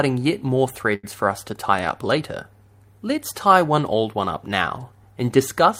yet more threads for us to tie up later, let's tie one old one up now and discuss